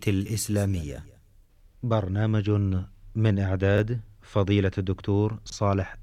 الإسلامية. برنامج من إعداد فضيلة الدكتور صالح